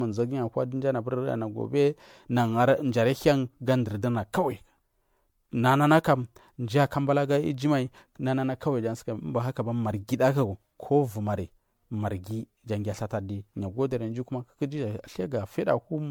manzuku magu amhi du ijfu ara hia ga jau un kura nanakam mji akabala aga ifu mai umbahaba marghi da ku ku lvumari marghi jan gnu athati adi yi a godiri anu iju diya adida aku